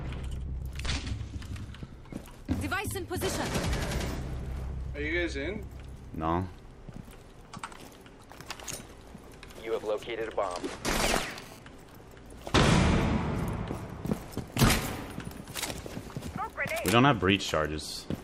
Device in position. Are you guys in? No. You have located a bomb. We don't have breach charges.